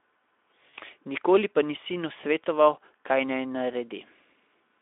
Nikoli pa ni sinu svetoval, kaj naj naredi.